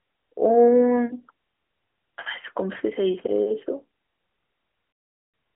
un... ah, ¿Cómo es que se dice eso?